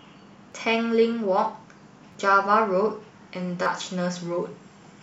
Tanglin Walk Java Road and Duchess Road